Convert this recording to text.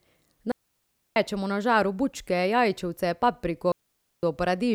pečemo na žaru bučke, jajčevce, papriko,